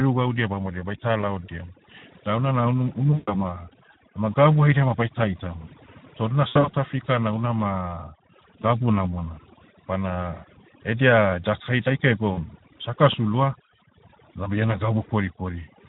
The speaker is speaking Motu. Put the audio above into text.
gaudia bamodia baitaha laodiam. Da unana unu- unuka ma, ma gabu haida ma baita itam. Toh na south africa na unama, gabu namona, bana, edia, dak- hai daika egoum, saka sulu ah, unabe iena gabu korikori.